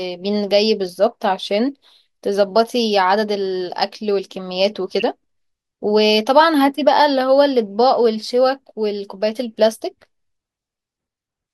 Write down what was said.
آه، مين جاي بالظبط عشان تظبطي عدد الأكل والكميات وكده وطبعا هاتي بقى اللي هو الأطباق والشوك والكوبايات البلاستيك